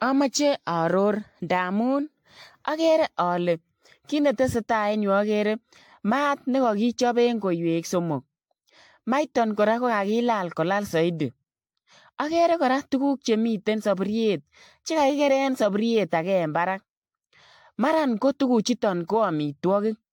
amache aaoror ndamuun agere ale kiit ne tesetai en Yuu agere maat nekakichaapeen koiweek somok maitaan ii kora ko kakilaal kolaal zaidi agere kora tuguuk chekakilaal en saburuiet che kakikereen saburuiet agei en barak mara ko tuguuk chutoon ii ko amitwagiik